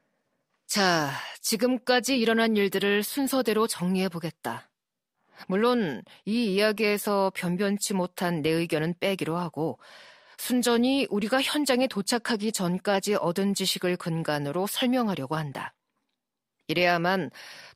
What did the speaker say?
자, 지금까지 일어난 일들을 순서대로 정리해 보겠다. 물론 이 이야기에서 변변치 못한 내 의견은 빼기로 하고 순전히 우리가 현장에 도착하기 전까지 얻은 지식을 근간으로 설명하려고 한다. 이래야만